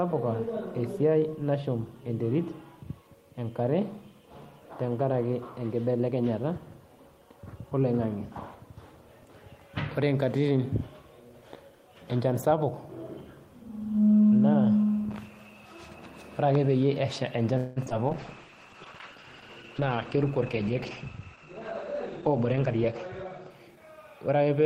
esiai nashum enterit enkare, tenkaraki enkibelekenyata oloing'ang'e. Ore nkatitin enchan sapuk, naa, ore ake peyie esha enchan sapuk, na keruko irkej obore nkariak. Ore ake